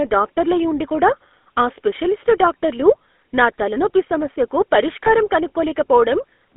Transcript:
డాక్టర్లై ఉండి కూడా ఆ స్పెషలిస్ట్ డాక్టర్లు నా తలనొప్పి సమస్యకు పరిష్కారం కనుక్కోలేకపోవడం